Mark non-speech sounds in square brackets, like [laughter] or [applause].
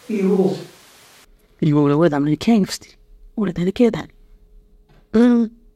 Yoo. [unintelligible] Wurdere kee danni, uũ